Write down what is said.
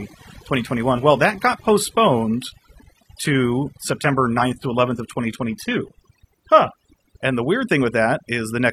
2021. Well, that got postponed to September 9th to 11th of 2022. Huh. And the weird thing with that is the next